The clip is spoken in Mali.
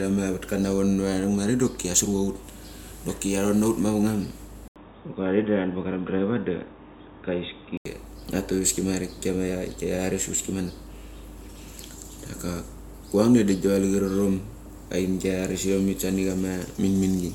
a rama avatka navono dok kia surua hut doki kiaron na hut mavengam. Dok hare da taral bagarap, driaiva da heiskia tuvaski marik kia rares huvaski manep. Da ka kuang da dikda ava lechariom, ainga rares irom samit snania minmingi.